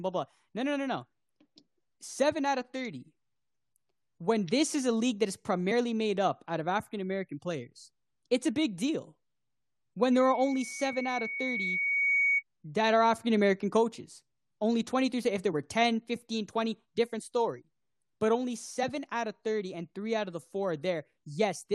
blah, blah. No, no, no, no. Seven out of 30. When this is a league that is primarily made up out of African American players, it's a big deal. When there are only seven out of 30 that are African American coaches. Only 23, if there were 10, 15, 20, different story. But only seven out of 30 and three out of the four are there. Yes,